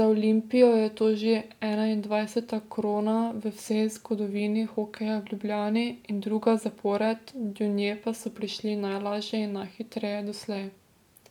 Olimpijo je to že enaindvajseta krona v vsej zgodovini hokeja v Ljubljani in druga zapored, do nje pa so prišli najlažje in najhitreje doslej.